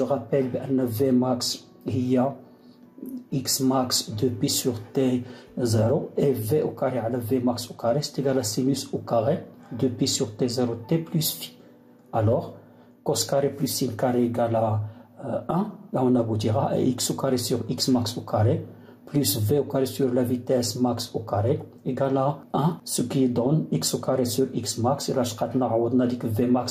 rappelle que v max, il y a x max de pi sur t. 0 et V au carré à la V max au carré, c'est égal à sinus au carré de pi sur T0 T plus phi. Alors, cos carré plus sin carré égale à 1, euh, là on aboutira à x au carré sur x max au carré plus v au carré sur la vitesse max au carré égale à 1, ce qui donne x au carré sur x max. Et là, on a dit que v max,